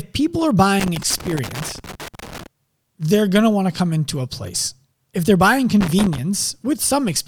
If people are buying experience, they're going to want to come into a place. If they're buying convenience with some